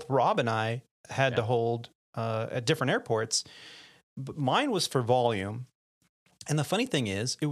Rob and I had yeah. to hold uh, at different airports, but mine was for volume. And the funny thing is, it